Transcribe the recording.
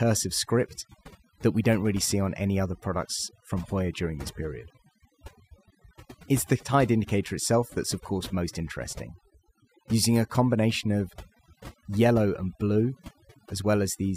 cursive script that we don't really see on any other products from Heuer during this period. It's the tide indicator itself that's, of course, most interesting. Using a combination of yellow and blue, as well as these